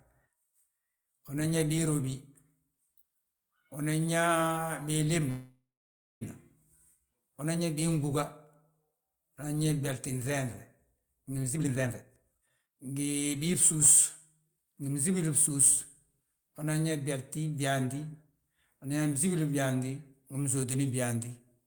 unan yaa biróbi, unan yaa biilibna, unan yaa biiɓúga, unan yaa byaltin ŧeenŧe, ngi bsibilin ŧeenŧe, ngi biibsús, ngi bsibilin bsús, unan yaa byaltin byaanti, unan yaa bsibilin byaanti, uyaa bsóotini byaanti.